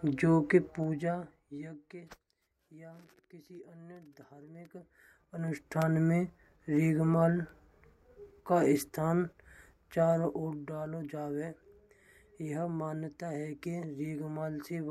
जो कि पूजा यज्ञ या किसी अन्य धार्मिक अनुष्ठान में रेगमाल का स्थान चारों ओर डालो जावे। यह मानो जातो है कि रेगमाल से